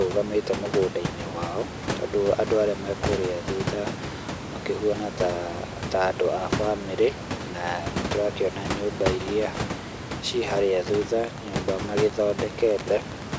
marũgamĩte mũgũnda-ini wao tondũ andũ arĩa me kũrĩa thutha makĩhuana ta ta andũ a bamĩrĩ, na nĩtũrakĩona nyũmba iria ci harĩa thutha, nyũmba magĩthondekete